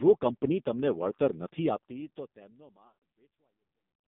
જો કંપની તમને વળતર નથી આપતી, તો તેમનો માલ વેચવા યોગ્ય નથી.